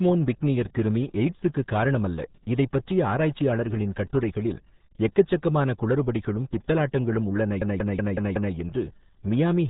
Montagnier கிருமி எய்ட்ஸுக்கு காரணமல்ல இதைப்பற்றிய ஆராய்ச்சியாளர்களின் கட்டுரைகளில் எக்கச்சக்கமான குளறுபடிகளும் பித்தலாட்டங்களும் உள்ளன என்று மியாமி